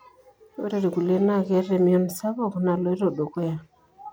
ore ilkulie na keeta emion sapuk naloito dukuya.